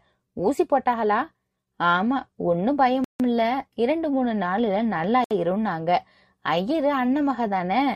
ஊசி போட்டாங்களா ஆமா ஒன்னும் பயம் இல்ல இரண்டு மூணு நாளுல நல்லா இருந்தாங்க ஐயரு அண்ணமக தானே